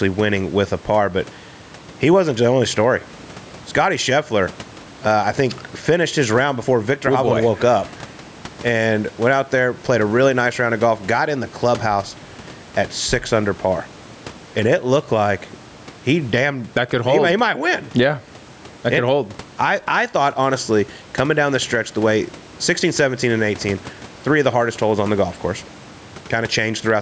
winning with a par. But he wasn't the only story. Scotty Scheffler, uh, I think, finished his round before Viktor oh Hovland woke up and went out there, played a really nice round of golf, got in the clubhouse at six under par and it looked like he damn that could hold. He, he might win. Yeah, that could hold. I I thought honestly coming down the stretch the way 16, 17, and 18, three of the hardest holes on the golf course. Kind of changed throughout